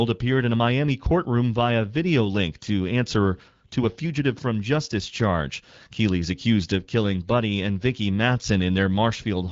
old appeared in a Miami courtroom via video link to answer to a fugitive from justice charge. Keeley's accused of killing Buddy and Vicky Matson in their Marshfield